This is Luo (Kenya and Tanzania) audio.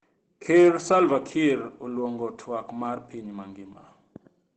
Ker Salva Kiir oluongo twak mar piny mangima